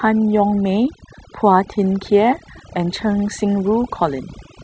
Han Yong May Phua Thin Kiay and Cheng Xinru Colin